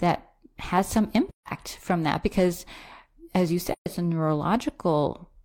that has some impact from that, because as you said, it's a neurological